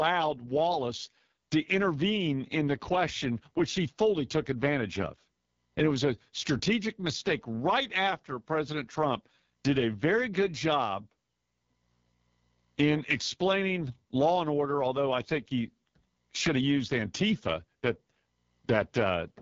allowed Wallace to intervene in the question, which he fully took advantage of. And it was a strategic mistake right after President Trump did a very good job in explaining law and order, although I think he should have used Antifa that that uh,